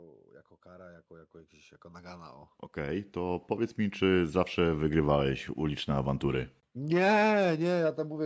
jako kara, jako, jako jakiś, jako nagana. Okej, okay, to powiedz mi, czy zawsze wygrywałeś uliczne awantury? Nie, nie, ja tam mówię,